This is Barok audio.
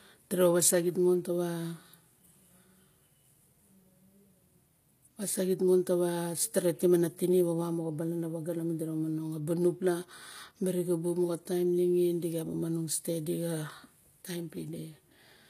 diraba wasaxit mon tawa wasaxit mon tawa steetim an tinip awa moxa balanawaga lamun diraba manong. A bu niupla mer xubu moxa taim ningin. Dixa ba manong stedi xa taim pide.